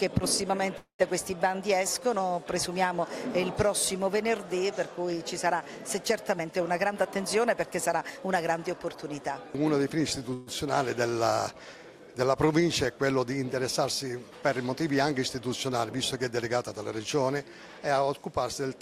che prossimamente questi bandi escono, presumiamo il prossimo venerdì per cui ci sarà certamente una grande attenzione perché sarà una grande opportunità. Una dei fini istituzionali della della provincia è quello di interessarsi per motivi anche istituzionali, visto che è delegata dalla regione, e a occuparsi del